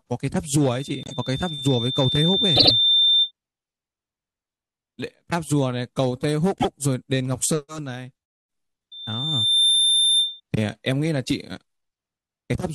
có cái tháp rùa ấy chị có cái tháp rùa với cầu Thê Húc ấy Lệ- tháp rùa này cầu Thê Húc rồi đền Ngọc Sơn này đó thì à, em nghĩ là chị à, cái tháp